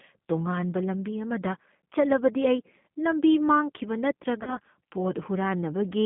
ꯇꯣꯉꯥꯟꯕ ꯂꯝꯕꯤ ꯑꯃꯗ ꯆꯠꯂꯕꯗꯤ ꯑꯩ ꯂꯝꯕꯤ ꯃꯥꯡꯈꯤꯕ ꯅꯠꯇ꯭ꯔꯒ ꯄꯣꯠ ꯍꯨꯔꯥꯟꯅꯕꯒꯤ